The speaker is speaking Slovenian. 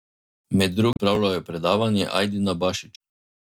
Med drugim pripravljajo predavanje Ajdina Bašića.